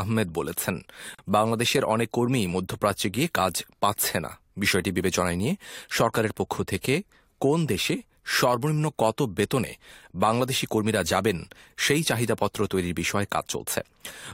আহমেদ বলেছেন বাংলাদেশের অনেক কর্মী মধ্যপ্রাচ্যে গিয়ে কাজ পাচ্ছে না বিষয়টি বিবেচনায় নিয়ে সরকারের পক্ষ থেকে কোন দেশে সর্বনিম্ন কত বেতনে বাংলাদেশি কর্মীরা যাবেন সেই চাহিদাপত্র তৈরির বিষয়ে কাজ চলছে